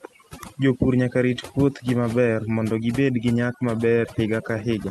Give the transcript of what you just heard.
Jopur nyaka rit puothgi maber mondo gibed gi nyak maber higa ka higa.